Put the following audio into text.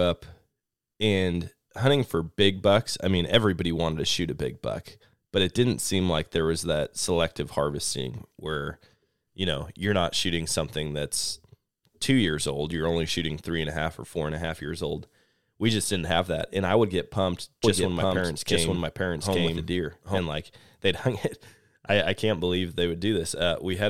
up and hunting for big bucks, I mean, everybody wanted to shoot a big buck, but it didn't seem like there was that selective harvesting where, you know, you're not shooting something that's two years old. You're only shooting three and a half or four and a half years old. We just didn't have that. And I would get pumped just when my parents came home with a deer and like they'd hung it. I, I can't believe they would do this. Uh, we had